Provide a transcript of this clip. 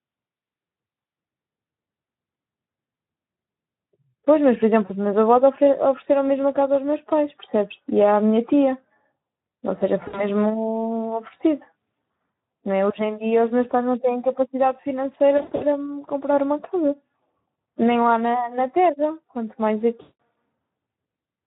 Pois, mas por exemplo, os meus avós ofere- ofereceram mesmo a casa aos meus pais, percebes? E é à minha tia. Ou seja, foi mesmo oferecido. Né? Hoje em dia os meus pais não têm capacidade financeira para me comprar uma casa. Nem lá na, na terra, quanto mais aqui.